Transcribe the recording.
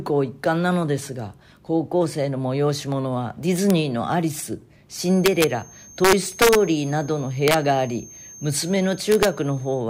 高一貫なのですが、高校生の催し物はディズニーのアリス、シンデレラ、トイストーリーなどの部屋があり、娘の中学の方